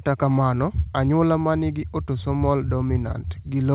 Kata kamano, anyuola manigi autosomal dominant gi